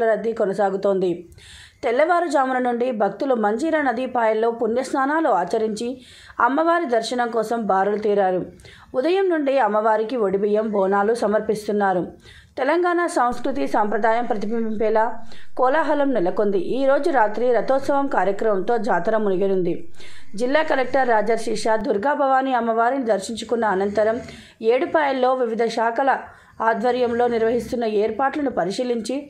రద్దీ కొనసాగుతోంది తెల్లవారుజామున నుండి భక్తులు మంజీర నదీ పాయల్లో పుణ్యస్నానాలు ఆచరించి అమ్మవారి దర్శనం కోసం బారులు తీరారు ఉదయం నుండి అమ్మవారికి ఒడిబియ్యం బోనాలు సమర్పిస్తున్నారు తెలంగాణ సంస్కృతి సాంప్రదాయం ప్రతిబింబింపేలా కోలాహలం నెలకొంది ఈరోజు రాత్రి రథోత్సవం కార్యక్రమంతో జాతర మునిగినుంది జిల్లా కలెక్టర్ రాజర్షి షా దుర్గాభవాని అమ్మవారిని దర్శించుకున్న అనంతరం ఏడుపాయల్లో వివిధ శాఖల ఆధ్వర్యంలో నిర్వహిస్తున్న ఏర్పాట్లను పరిశీలించి